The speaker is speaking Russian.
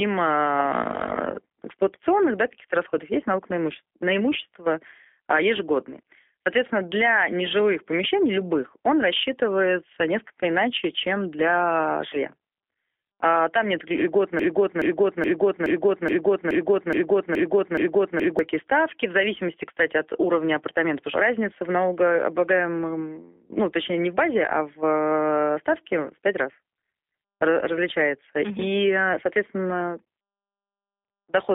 помимо эксплуатационных да, каких-то расходов, есть налог на имущество, на имущество ежегодный. Соответственно, для неживых помещений, любых, он рассчитывается несколько иначе, чем для жилья. А, там нет льготных высокие ставки, в зависимости, кстати, от уровня апартамента. Потому что разница в налогооблагаемом, ну, точнее, не в базе, а в э, ставке в пять раз различается. Угу. И, э, соответственно, доходный